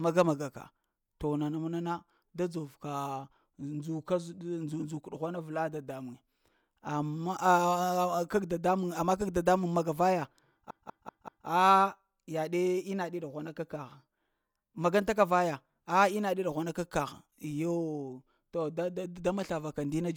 Maga-maga ka. To nana məna na da dzor ka; ndzokaz ndzoka, ndzuk ɗughwana avla dadamuŋ, amma a-aaah kag dadamuŋ, amma k’ dadamuŋ maga raya, a'ah yaɗe ina ɗe ɗughwana ka kaha, magaŋ ta ka raya ah in ɗe dughwaŋa ka kaha iyo to da maslaghvaka ndi na